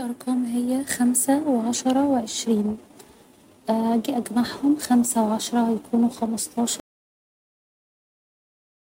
الأرقام هي خمسة و عشرة و عشرين اجي اجمعهم خمسة و عشرة هيكونوا خمستاشر